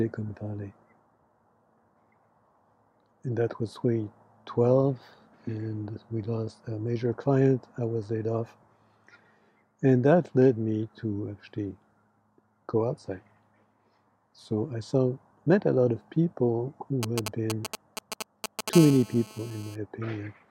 Silicon Valley. And that was 2012, and we lost a major client. I was laid off, and that led me to actually go outside. So I saw met a lot of people who had been too many people, in my opinion,